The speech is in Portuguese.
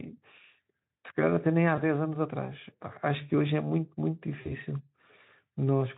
se calhar até nem há 10 anos atrás. Pá, acho que hoje é muito, muito difícil nós